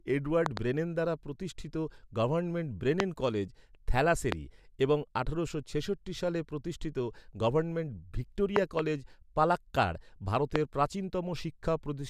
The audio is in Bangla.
এডওয়ার্ড ব্রেনেন দ্বারা প্রতিষ্ঠিত গভর্নমেন্ট ব্রেনেন কলেজ, থ্যালাসেরি, এবং আঠারোশো ছেষট্টি সালে প্রতিষ্ঠিত গভর্নমেন্ট ভিক্টোরিয়া কলেজ, পালাক্কাড়, ভারতের প্রাচীনতম শিক্ষা